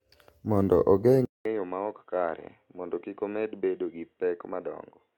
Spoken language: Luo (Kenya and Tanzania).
Mondo ogeng’ ng’eyo ma ok kare mondo kik omed bedo gi pek madongo.